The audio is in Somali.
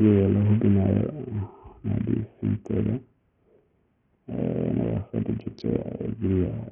iyadoo la hubinayo nadiifintooda. Nadaafadda joogtada ah ee guryaha